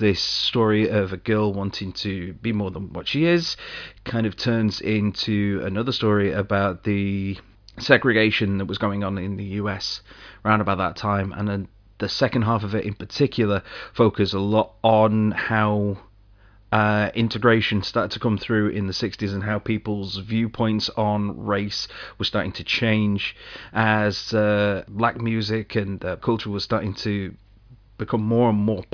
this story of a girl wanting to be more than what she is kind of turns into another story about the segregation that was going on in the US around about that time, and then the second half of it in particular focused a lot on how uh, integration started to come through in the 60s and how people's viewpoints on race were starting to change as uh, black music and uh, culture was starting to become more and more